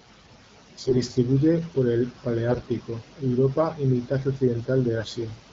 Se distribuye por el paleártico: Europa y mitad occidental de Asia.